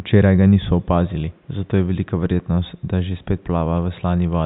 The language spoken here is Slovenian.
Včeraj ga niso opazili, zato je velika verjetnost, da že spet plava v slani